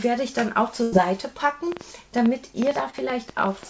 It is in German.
werde ich dann auch zur Seite packen, damit ihr da vielleicht auch